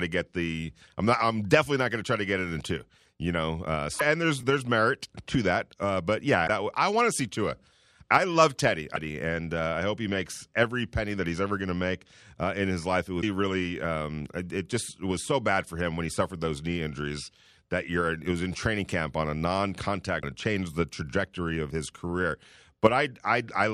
to get the. I'm not. I'm definitely not going to try to get it in two you know. Uh, yeah, and there's there's merit to that. Uh, but yeah, that I want to see Tua. I love Teddy. Teddy, and uh, I hope he makes every penny that he's ever going to make uh, in his life. It really, um, it just was so bad for him when he suffered those knee injuries that year. It was in training camp on a non-contact and it changed the trajectory of his career. But I, I, I